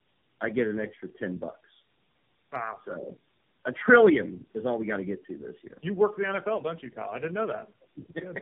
I get an extra 10 bucks. Wow. So a trillion is all we got to get to this year. You work for the NFL, don't you, Kyle? I didn't know that.